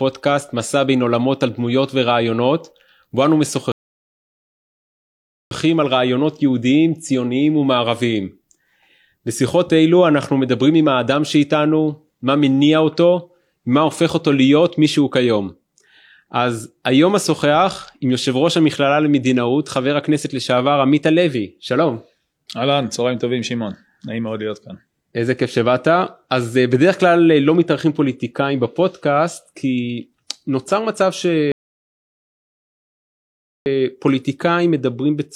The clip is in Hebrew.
הפודקאסט מסע בין עולמות על דמויות ורעיונות, בו אנו משוחחים על רעיונות יהודיים, ציוניים ומערביים. בשיחות אלו אנחנו מדברים עם האדם שאיתנו, מה מניע אותו, מה הופך אותו להיות מי שהוא כיום. אז היום אשוחח עם יושב ראש המכללה למדינאות, חבר הכנסת לשעבר עמית הלוי, שלום. אהלן, צהריים טובים שמעון, נעים מאוד להיות כאן. איזה כיף שבאת. אז אה, בדרך כלל אה, לא מתארחים פוליטיקאים בפודקאסט, כי נוצר מצב שפוליטיקאים מדברים